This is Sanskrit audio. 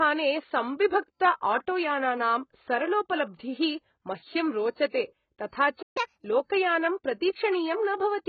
संविभक्तआटोयानानां सरलोपलब्धिः मह्यं रोचते, तथा च लोकयानं प्रतीक्षणीयं न भवति।